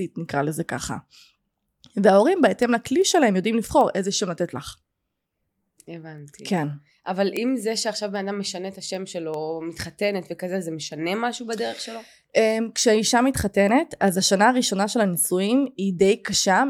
נקרא לזה ככה. וההורים בהתאם לכלי שלהם יודעים לבחור איזה שם לתת לך. הבנתי. כן. אבל אם זה שעכשיו בן אדם משנה את השם שלו, מתחתנת וכזה, זה משנה משהו בדרך שלו? אמ, כשהאישה מתחתנת, אז השנה הראשונה של הנישואים היא די קשה,